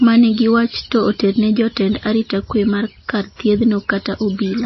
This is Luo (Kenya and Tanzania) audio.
manigi wach to oterne jotend arita kwe mar kar thieth no kata obila